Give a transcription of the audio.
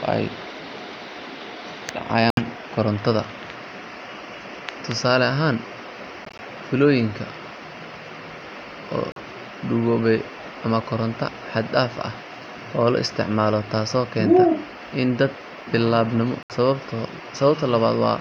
ay dayacaan korontada, tusaale ahaan fiilooyinka oo duugoobay ama koronto xad dhaaf ah oo la isticmaalo taasoo keenta in dab bilaabmo. Sababta labaad waa